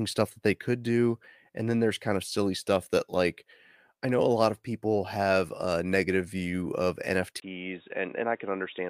stuff that they could do and then there's kind of silly stuff that like I know a lot of people have a negative view of NFTs, and and I can understand